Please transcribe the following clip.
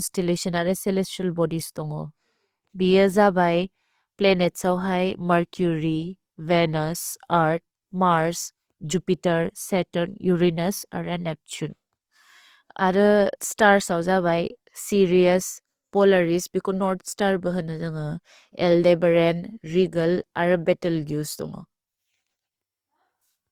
Constellation अरे celestial bodies दुन्गु। भिअ ज बए प्लनेत्स् अव् है Mercury, Venus, Earth, Mars, Jupiter, Saturn, Uranus अरे नेप्तुने। अरे स्तर्स् अव् ज बए सिरिउस्, पोलरिस्, बिको नोर्द् स्तर् बहन दुन्गु, एल् देबेरन्, रेगल् अरे भेतेल्गेउसे दुन्गु।